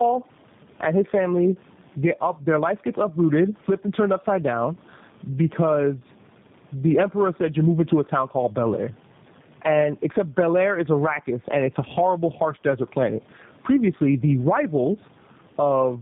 Paul and his family get up, their life gets uprooted, flipped and turned upside down because the emperor said you're moving to a town called Bel Air. And except Bel Air is Arrakis and it's a horrible, harsh desert planet. Previously, the rivals of